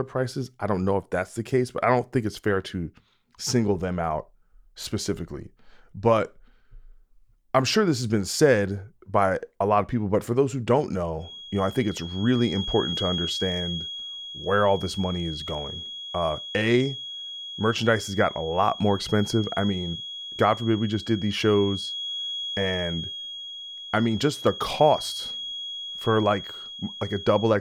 prices. I don't know if that's the case, but I don't think it's fair to single them out specifically. But I'm sure this has been said by a lot of people, but for those who don't know, you know, I think it's really important to understand where all this money is going. Uh, a merchandise has gotten a lot more expensive. I mean, God forbid we just did these shows and I mean just the cost for like like a double X,